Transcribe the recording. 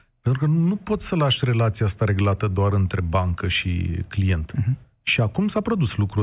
pentru că nu poți să lași relația asta reglată doar între bancă și client. Uh-huh. Și acum s-a produs lucrul